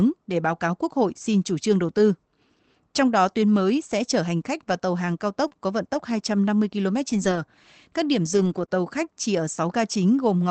để báo cáo Quốc hội xin chủ trương đầu tư. Trong đó tuyến mới sẽ chở hành khách và tàu hàng cao tốc có vận tốc 250 km h Các điểm dừng của tàu khách chỉ ở 6 ga chính gồm